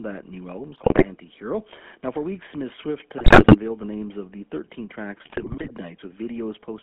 that new album it's called Antihero. Now, for weeks, Ms. Swift uh, has unveiled the names of the 13 tracks to Midnights with videos posted